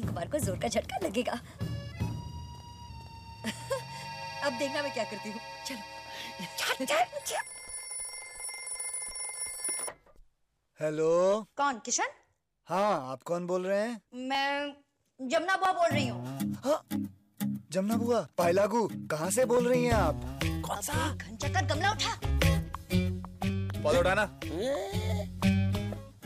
कुमार को जोर का झटका लगेगा अब देखना मैं क्या करती हूँ चलो हेलो कौन किशन हाँ आप कौन बोल रहे हैं मैं जमुना बुआ बोल रही हूँ हाँ, जमुना बुआ पायलागू कहाँ से बोल रही हैं आप कौन सा कर गमला उठा पौधा उठाना